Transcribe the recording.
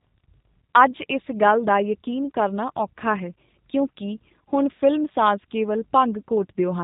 ਅਜ ਇਸ ਗੱਲ ਦਾ ਯਕੀਨ ਕਰਨਾ ਔਖਾ ਹੈ, ਕਿਉਂਕਿ ਹੁਣ ਫ਼ਿਲਮਸਾਜ਼ ਕੇਵਲ ਭੰਗ ਘੋਟਦੇ